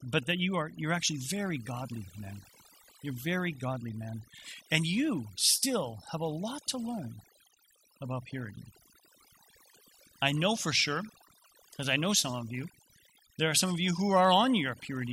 but that you are, you're actually very godly men. You're very godly man. And you still have a lot to learn about purity. I know for sure, because I know some of you, there are some of you who are on your purity